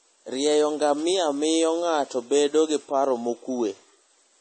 Rieyo ngamia miyo ng'ato bedo gi paro mokuwe.